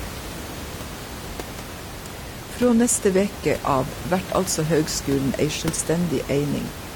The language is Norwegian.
Frå neste veke av vert altså høgskulen ei sjølvstendig eining,